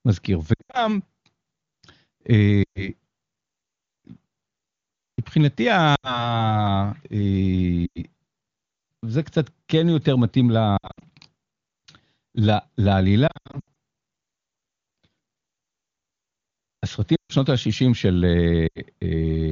מזכיר. וגם, אה, מבחינתי, אה, זה קצת כן יותר מתאים ל... ל... לעלילה. הסרטים בשנות ה-60 של...